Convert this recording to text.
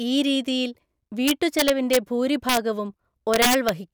ഈ രീതിയിൽ, വീട്ടുചെലവിന്റെ ഭൂരിഭാഗവും ഒരാൾ വഹിക്കും.